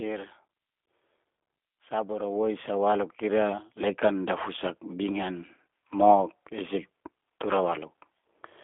sabur ra woisa waluk ira lekan dafusak bingan, mug isik tura waluk.